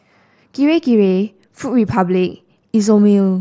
Kirei Kirei Food Republic Isomil